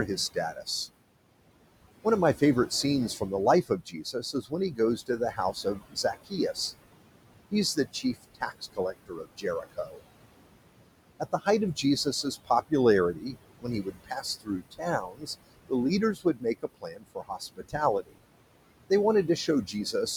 his status. One of my favorite scenes from the life of Jesus is when he goes to the house of Zacchaeus. He's the chief tax collector of Jericho. At the height of Jesus' popularity, when he would pass through towns, the leaders would make a plan for hospitality. They wanted to show Jesus